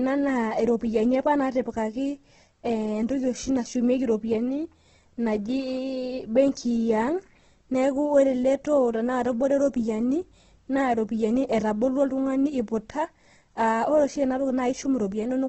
ena naa entoki oshi nashumieki iropiyiani naji bengi yang' ,ore eletoo naa kebore iropiyiani ore oshi enatoki naa ishumie iropiyiani